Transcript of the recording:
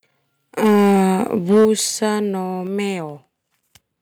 Busa no meo.